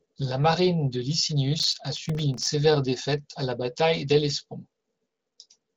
La marine de Licinius a subi une sévère défaite à la bataille de l'Hellespont.